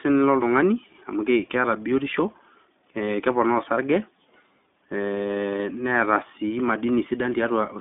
loltung'ani amu keeta biotisho ekeponaa osarge eh, neeta sii madini sidan tiatua